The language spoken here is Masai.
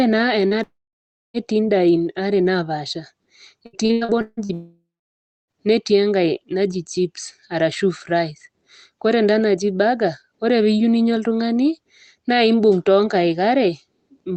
naa ena netii indaiki are napaasha, etii nabo naji netii enkai naji chips arashu fries. Ore enda naji burger ore pee iyou ninya oltung'ani naa imbung' too inkaik are